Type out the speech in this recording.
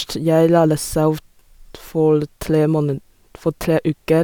jeg lære selv t for tre måne for tre uker,